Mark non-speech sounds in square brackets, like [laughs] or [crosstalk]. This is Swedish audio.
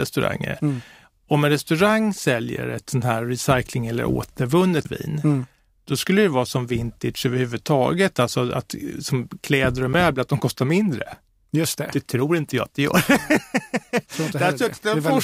restauranger. Mm. Om en restaurang säljer ett sånt här recycling eller återvunnet vin, mm. då skulle det vara som vintage överhuvudtaget, alltså att, som kläder och möbler, att de kostar mindre. Just det. det tror inte jag att det gör. [laughs] Tror inte alltså, det. det